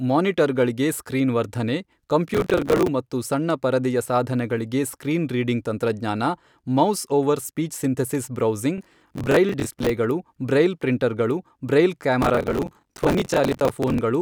ಮಾನಿಟರ್ಗಳಿಗೆ screen ವರ್ಧನೆ, ಕಂಪ್ಯೂಟರ್ಗಳು ಮತ್ತು ಸಣ್ಣ ಪರದೆಯ ಸಾಧನಗಳಿಗೆ ಸ್ಕ್ರೀನ್ ರೀಡಿಂಗ್ ತಂತ್ರಜ್ಞಾನ, mouse over speech synthesis browsing, braille ಡಿಸ್ಪ್ಲೇಗಳು, ಬ್ರೈಲ್ ಪ್ರಿಂಟರ್ಗಳು, ಬ್ರೈಲ್ ಕ್ಯಾಮೆರಾಗಳು, ಧ್ವನಿ ಚಾಲಿತ ಫೋನ್ಗಳು